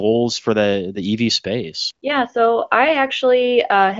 goals for the the EV space? Yeah, so I actually uh,